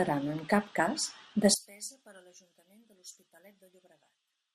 en cap cas, despesa per a l'Ajuntament de L'Hospitalet de Llobregat.